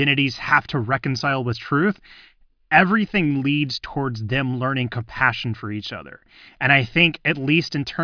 identities have to reconcile with truth everything leads towards them learning compassion for each other. And I think, at least in terms